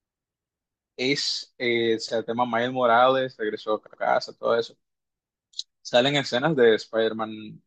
Ace, eh, o sea, el tema Miles Morales, regresó a casa, todo eso. Salen escenas de Spider-Man